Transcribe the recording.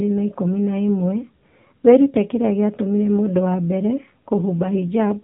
na ikũmi na ĩmweWĩrute kĩrĩa gĩatũmire mũndũ wa mbere kũhumba hijab